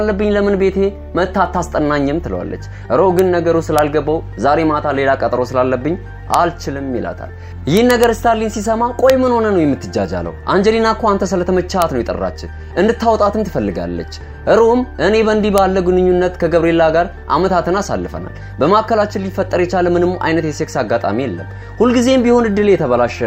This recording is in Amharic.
ስላለብኝ ለምን ቤቴ መታ አታስጠናኝም ትለዋለች። ሮ ግን ነገሩ ስላልገባው ዛሬ ማታ ሌላ ቀጠሮ ስላለብኝ አልችልም ይላታል። ይህን ነገር ስታርሊን ሲሰማ ቆይ ምን ሆነ ነው የምትጃጃለው? አንጀሊና እኮ አንተ ስለተመቻት ነው የጠራች፣ እንድታወጣትም ትፈልጋለች። ሮም እኔ በእንዲህ ባለ ግንኙነት ከገብርኤላ ጋር አመታትን አሳልፈናል። በማዕከላችን ሊፈጠር የቻለ ምንም አይነት የሴክስ አጋጣሚ የለም። ሁልጊዜም ቢሆን እድል የተበላሸ